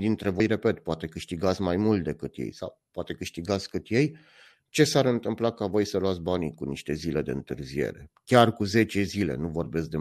dintre voi, repet, poate câștigați mai mult decât ei sau poate câștigați cât ei, ce s-ar întâmpla ca voi să luați banii cu niște zile de întârziere? Chiar cu 10 zile, nu vorbesc de